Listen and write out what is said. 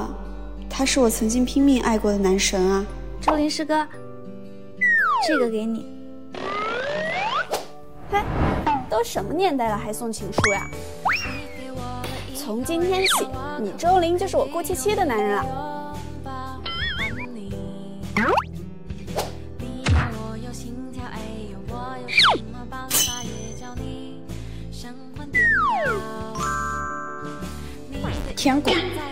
他是我曾经拼命爱过的男神啊！周林师哥，这个给你。嘿，都什么年代了还送情书呀？从今天起，你周林就是我顾七七的男人了。天狗。冬